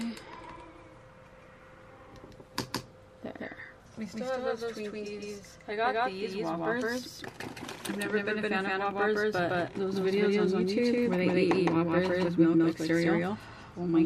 There. We still have those Twinkies I got these Whoppers. I've never been a fan of Whoppers, but those videos on YouTube where they eat Whoppers with milk like cereal, oh